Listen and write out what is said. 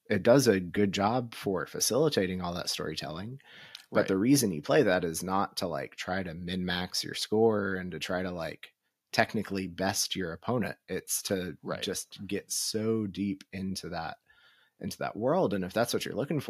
it does a good job for facilitating all that storytelling but right. the reason you play that is not to like try to min max your score and to try to like technically best your opponent it's to right. just get so deep into that into that world and if that's what you're looking